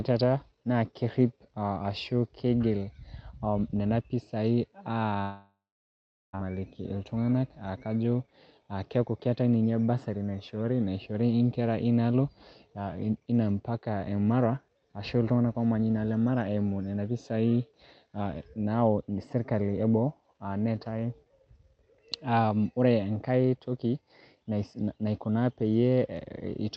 taata, na kerrip ashu keigil nena pisai a nyamaliki iltung'anak ah kajo, keku keetae ninye bursary naishoori naishori inkera inaalo, ina mpaka e mara ashu iltung'anak omanya inaalo e mara eimu nena pisai nayau sirkali eboo, netae. Ore enkae toki naikuna peyie